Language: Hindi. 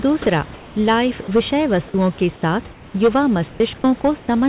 दूसरा, लाइफ़ विषयवस्तुओं के साथ युवा मस्तिष्कों को